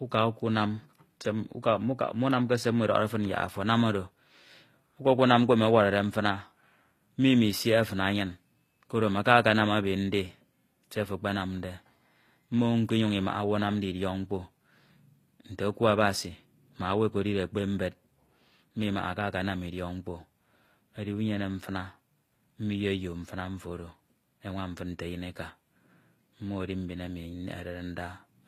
uka ukanam se munamke se mmo ọdọhọde fin yak ofo anam oro, uka ukanam mkpo emi ọwọrọ mfina mmo imisehe fin anyin koro amaka akanam ebe nde se afo akpanamde mmo nko imaha owu anamde idiọk mkpo nte oku Abasi ma owu eko edide ekpe mbed mmo imaha aka akanam idiọk mkpo edi unyene mfina mmo iyeyo mfina mfo oro enyuñ nwam fin nte eyin eke.